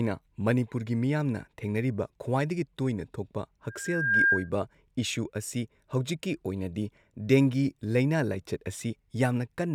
ꯑꯣꯏꯅ ꯃꯅꯤꯄꯨꯔꯒꯤ ꯃꯤꯌꯥꯝꯅ ꯊꯦꯡꯅꯔꯤꯕ ꯈ꯭ꯋꯥꯏꯗꯒꯤ ꯇꯣꯏꯅ ꯊꯣꯛꯄ ꯍꯛꯁꯦꯜ ꯒꯤ ꯑꯣꯏꯕ ꯏꯁꯨ ꯑꯁꯤ ꯍꯧꯖꯤꯛꯀꯤ ꯑꯣꯏꯅꯗꯤ ꯗꯦꯡꯒꯤ ꯂꯩꯅꯥ ꯂꯥꯏꯆꯠ ꯑꯁꯤ ꯌꯥꯝꯅ ꯀꯟꯅ